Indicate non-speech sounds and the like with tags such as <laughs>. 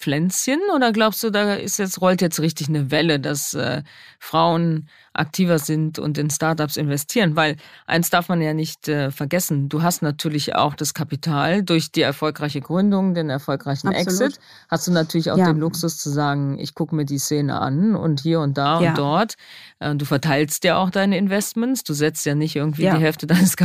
Pflänzchen oder glaubst du, da ist jetzt, rollt jetzt richtig eine Welle, dass äh, Frauen aktiver sind und in Startups investieren. Weil eins darf man ja nicht äh, vergessen, du hast natürlich auch das Kapital durch die erfolgreiche Gründung, den erfolgreichen Absolut. Exit, hast du natürlich auch ja. den Luxus zu sagen, ich gucke mir die Szene an und hier und da ja. und dort. Äh, du verteilst ja auch deine Investments, du setzt ja nicht irgendwie ja. die Hälfte <laughs> deines